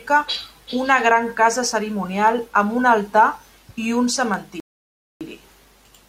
una gran casa cerimonial amb un altar i un cementiri.